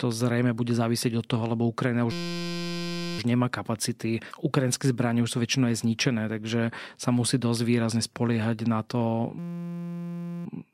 to zrejme bude závisieť od toho, lebo Ukrajina už nemá kapacity. Ukrajinské zbranie už sú väčšinou aj zničené, takže sa musí dosť výrazne spoliehať na to,